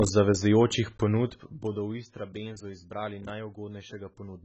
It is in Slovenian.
zavezujočih ponudb bodo v Istrabenzu izbrali najugodnejšega